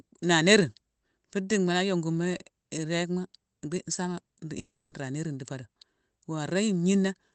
Nu-na nérine, fu dickma la yongumo irégma dhi nsama di nra nérine di fodo. Wo arayime ngnina